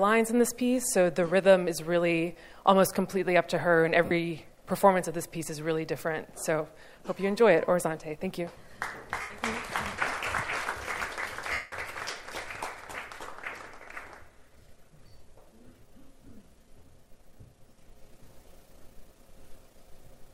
lines in this piece, so the rhythm is really almost completely up to her, and every performance of this piece is really different. So hope you enjoy it. Orizzonte, thank you.